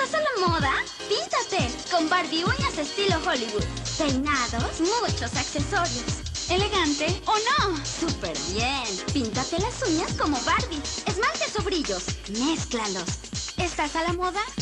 Píntate con Barbie Uñas estilo Hollywood. Peinados, muchos accesorios. ¿Elegante o no? Súper bien. Píntate las uñas como Barbie. esmalte o brillos. Mézclalos. ¿Estás a la moda?